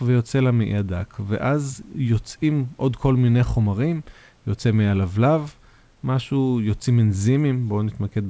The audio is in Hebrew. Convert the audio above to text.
ויוצא לה מאי הדק, ואז יוצאים עוד כל מיני חומרים, יוצא מעי הלבלב, משהו, יוצאים אנזימים, בואו נתמקד